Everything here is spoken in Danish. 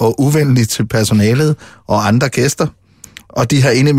og uvenligt til personalet og andre gæster, og de har indimellem